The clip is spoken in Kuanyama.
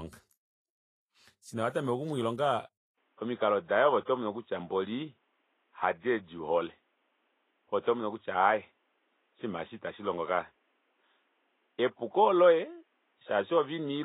eshi nee watameka okumwiilonga omikalo daye ove otomono kutya hadeedi uhole ove otomono kutya oshinima eshi itashilongo kaya epuko oloye shaashi oove inwilonga